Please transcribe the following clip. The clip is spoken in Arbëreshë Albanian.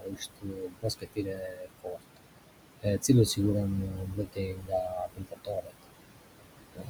është guaska e tyre e fortë, e cila u siguron mbrojtje nga predatoret.